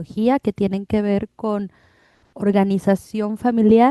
psicología que tienen que ver con organización familiar,